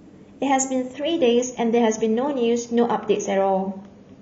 it has been three days and there has been no news no updates at all